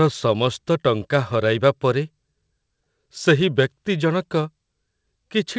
ସମସ୍ତ ଟଙ୍କା ହରାଇବା ପରେ, ସେହି ବ୍ୟକ୍ତି ଜଣକ କିଛିଟା